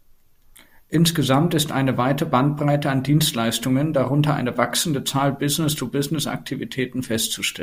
Insgesamt ist eine weite Bandbreite an Dienstleistungen, darunter eine wachsende Zahl businee-to-business Aktivitäten, festzustellen.